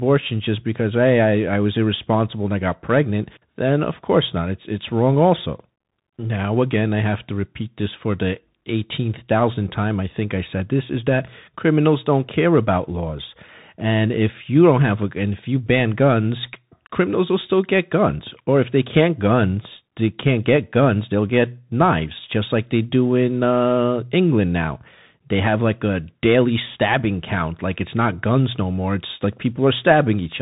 abortion just because, hey, I, I was irresponsible and I got pregnant, then of course not. It's, it's wrong also. Now, again, I have to repeat this for the 18,000th time I think I said this is that criminals don't care about laws. And if you don't have a, and if you ban guns, criminals will still get guns. Or if they can't guns, they can't get guns, they'll get knives, just like they do in uh, England now. They have like a daily stabbing count. Like it's not guns no more. It's like people are stabbing each